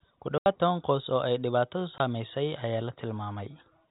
Ku dhawaad ​tawan qoys oo ay dhibaatadu saamaysay ayaa la tilmaamay.